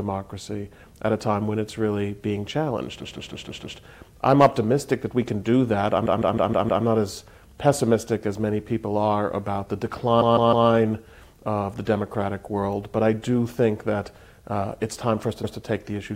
democracy at a time when it's really being challenged. I'm optimistic that we can do that. I'm not as pessimistic as many people are about the decline of the democratic world, but I do think that uh, it's time for us to take the issue